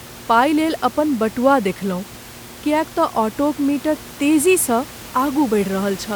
पाइ लेल अपन बटुआ देखलहुँ किएक तऽ ऑटोक मीटर तेजीसँ आगू बढ़ि रहल